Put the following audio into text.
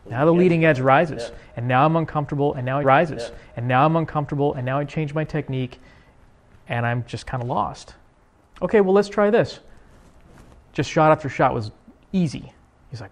Now the leading edge rises, and now I'm uncomfortable, and now I change my technique, and I'm just kind of lost. Okay, well let's try this. Just shot after shot was easy. He's like,